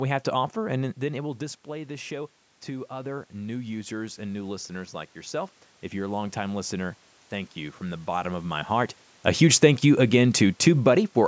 we have to offer, and then it will display this show to other new users and new listeners like yourself. If you're a longtime listener, thank you from the bottom of my heart. A huge thank you again to TubeBuddy for